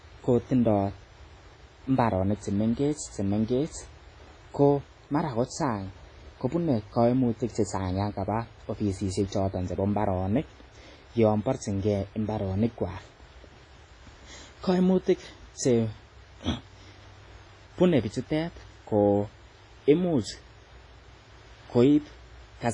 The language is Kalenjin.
ko tindoi mbaronik che mengech ko mara kochang kobune kaimutik che chang yan kaba ofisishek choton chebo mbarenik. Yon borchingei mbarenikwak. Kaimutik che bune bichutet ko imuch koib